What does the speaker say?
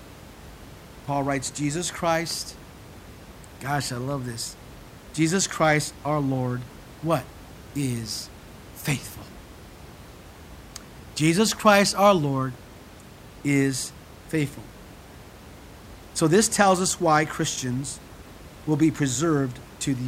Paul writes, Jesus Christ, gosh, I love this. Jesus Christ, our Lord, what? Is faithful. Jesus Christ, our Lord, is faithful. So this tells us why Christians will be preserved to the